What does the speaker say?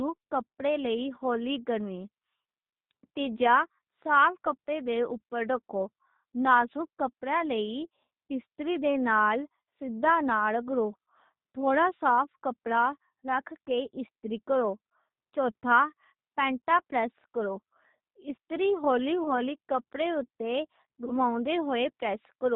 کپڑے لئی ہولی گرمی۔ تیجا، صاف کپڑے دے اُتے ڈھکو۔ نازک کپڑے لئی استری دے نال سیدھا نال گاڑو۔ تھوڑا صاف کپڑا رکھ کے استری کرو۔ چوتھا، پینٹاں پریس کرو۔ استری ہولی ہولی کپڑے تے گھماؤندے ہوئے پریس کرو۔